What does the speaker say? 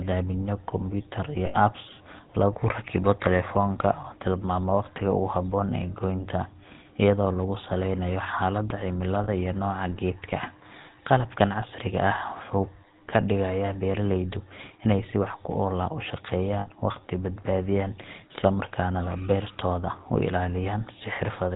barnaamijyo kombiyuutar iyo apps lagu rakibo taleefanka oo tilmaama waqtiga ugu habboon ee goynta, iyadoo lagu saleynayo xaaladda cimilada iyo nooca geedka. Qalabkan casriga ah wuxuu ka dhigayaa beeralaydu inay si wax-ku-ool ah u shaqeeyaan, waqti badbaadiyaan, isla markaana beertooda u ilaaliyaan si xirfadeysan.